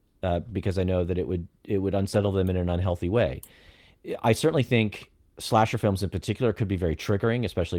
uh, because I know that it would it would unsettle them in an unhealthy way. I certainly think slasher films in particular could be very triggering, especially